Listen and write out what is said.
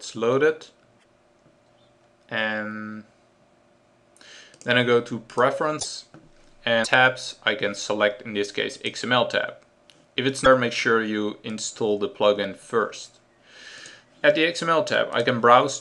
it's loaded and then I go to preferences and tabs I can select in this case XML tab if it's there, make sure you install the plugin first. At the XML tab, I can browse